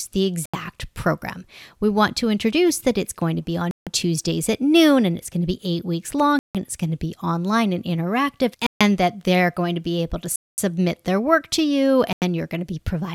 the exact program. We want to introduce that it's going to be on Tuesdays at noon and it's going to be eight weeks long and it's going to be online and interactive, and that they're going to be able to submit their work to you and you're going to be providing